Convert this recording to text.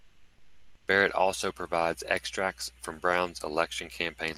Barrett also provides extracts from Brown's election campaign